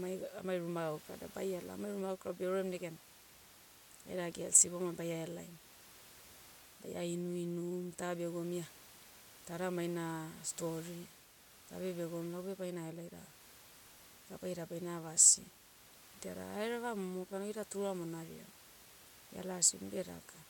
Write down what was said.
amai ga- amai ruma gaukarada baiala amai ruma gaukara beorem negena, aida gels siboma baia helaim. Baia inuinum, ta begoum ia, tada maina, story. Tabe begoum laube baina helai da, gabei da baina vasi. Diada ahereva momokan oida turam onariam. Ia lasi umbe daka,